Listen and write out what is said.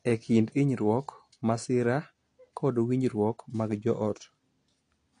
E kind hinyruok, masira, kod winjruok mag joot,